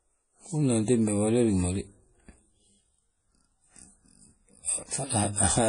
Haala